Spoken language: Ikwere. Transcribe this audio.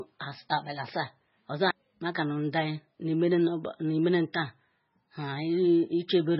abali asa oza nme kanu ndali neme nemelem taan haicheberu